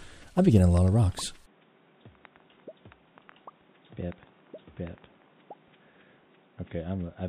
i am be getting a lot of rocks. Bep, bep. Okay, I'm, I've